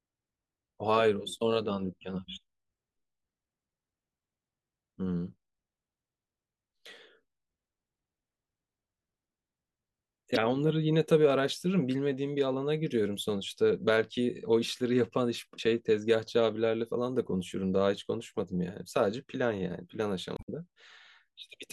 Hayır, o sonradan dükkan aç. Hı. Ya onları yine tabii araştırırım. Bilmediğim bir alana giriyorum sonuçta. Belki o işleri yapan iş, şey tezgahçı abilerle falan da konuşurum. Daha hiç konuşmadım yani. Sadece plan yani. Plan aşamasında. İşte bir